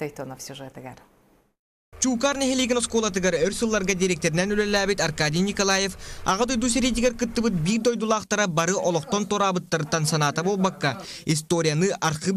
Тойтонов сюжетігер школа хелигин осколатыгар өрсулларга директернен үлеләбит Аркадий Николаев ага дойду серетигер кыттыбыт бир дойдулақтара бары олоқтон торабыттыртан саната болбакка историяны архив